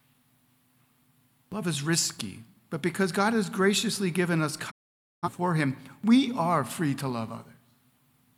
Love is risky, but because God has graciously given us before Him, we are free to love others.